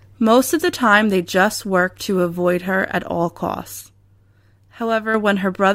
Most of the time, they just worked to avoid her at all costs. However, when her brother